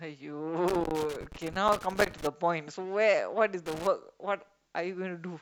!aiyo! okay now come back to the point so where what is the work what are you going to do